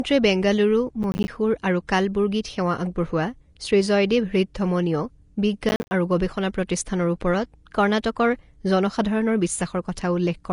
বেংগালুৰু, মহীশূৰ আৰু কালবুৰ্গীত সেৱা আগবঢ়োৱা শ্ৰী জয়দেৱ হৃদধমনীয় বিজ্ঞান আৰু গৱেষণা প্ৰতিষ্ঠানৰ ওপৰত কৰ্ণাটকৰ জনসাধাৰণৰ বিশ্বাসৰ কথা উল্লেখ